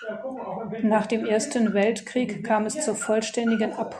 Nach dem Ersten Weltkrieg kam es zur vollständigen